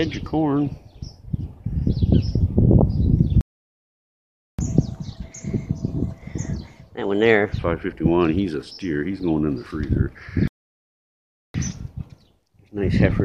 had your corn. one there, 551, he's a steer. He's going in the freezer. Nice heifer